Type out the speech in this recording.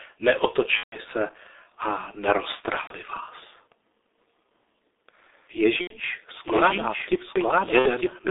neotočili se a neroztrhali vás. Ježíš skládá vtipy jeden